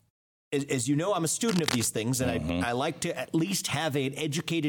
as you know, I'm a student of these things, and mm-hmm. I, I like to at least have an educated